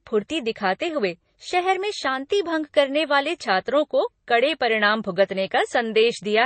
फुर्ती दिखाते हुए शहर में शांति भंग करने वाले छात्रों को कड़े परिणाम भुगतने का संदेश दिया